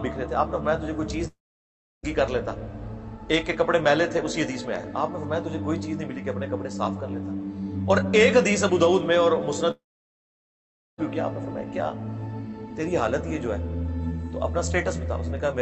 बिखरे थे आपने मैं तुझे कोई चीज़ कंगी कर लेता एक के कपड़े मैले थे उसी हदीस में आए आपने फरमाया तुझे कोई चीज़ नहीं मिली कि अपने कपड़े साफ कर लेता और एक हदीस अबूदाऊद में और मुस्ंद किया आपने फरमाया क्या तेरी हालत ये जो है तो अपना स्टेटस बता उसने कहा